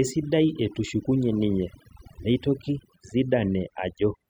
kesidae etushukunye ninye neitoki Zidane ajo